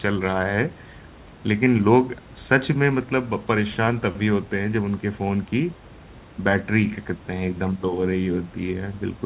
चल रहा है लेकिन लोग सच में मतलब परेशान तभी होते हैं जब उनके फोन की बैटरी क्या कहते हैं एकदम लो हो रही होती है बिल्कुल